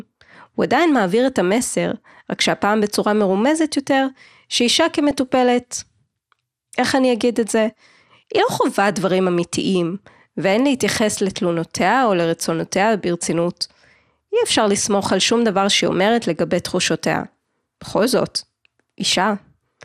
הוא עדיין מעביר את המסר, רק שהפעם בצורה מרומזת יותר, שאישה כמטופלת, איך אני אגיד את זה? היא לא חווה דברים אמיתיים, ואין להתייחס לתלונותיה או לרצונותיה ברצינות. אי אפשר לסמוך על שום דבר שהיא אומרת לגבי תחושותיה. בכל זאת, אישה.